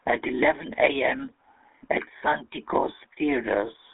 at eleven A.M. at Santikos Theatres?